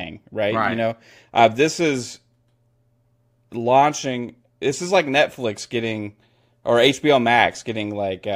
thing, right? right. You know, uh, this is launching. This is like Netflix getting or HBO Max getting like